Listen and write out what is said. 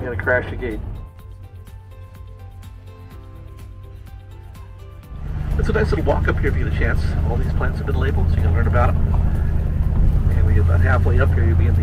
gonna crash the gate. It's a nice little walk up here if you get a chance. All these plants have been labeled, so you can learn about them. And we are about halfway up here, you'll be in